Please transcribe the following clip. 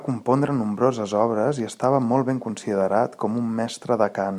compondre nombroses obres i estava molt ben considerat com un mestre de cant.